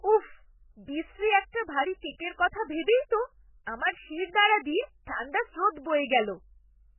উফ্, বিশ্রী একটা ভারী কেকের কথা ভেবেই তো আমার শিরদাঁড়া দিয়ে ঠাণ্ডা স্রোত বয়ে গেল।